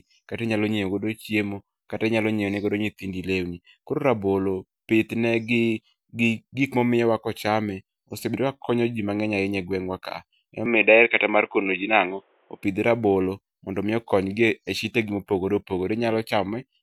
kati inyalo nyiew godo chiemo, kata inyalo nyiewne godo nyithindi lewni. Koro rabolo, pith ne gi gi gik momiyowa kochame, osebedo ka konyo jii mang'eny ahinya e gweng'wa ka a. Emomiyo daher kata mar kono jii nang'o, opidh rabolo, mondo mi okony gi e shitegi mopogore opogore. Inyalo chame,